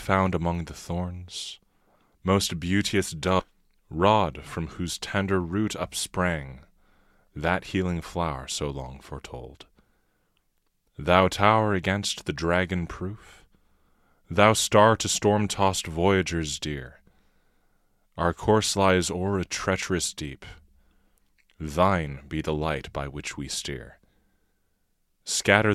found among the thorns, most beauteous dove rod from whose tender root upsprang that healing flower so long foretold. Thou tower against the dragon proof, thou star to storm tossed voyagers dear, our course lies o'er a treacherous deep. Thine be the light by which we steer. Scatter